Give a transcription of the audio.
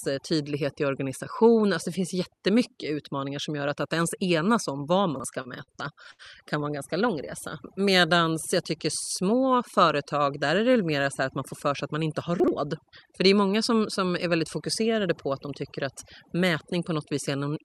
eh, tydlighet i organisation. Alltså det finns jättemycket utmaningar som gör att, att ens enas om vad man ska mäta kan vara en ganska lång resa. Medan jag tycker små företag, där är det mer så att man får för sig att man inte har råd. För det är många som, som är väldigt fokuserade på att de tycker att mätning på något vis är någon